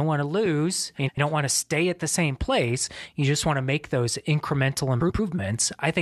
don't want to lose and you don't want to stay at the same place you just want to make those incremental improvements i think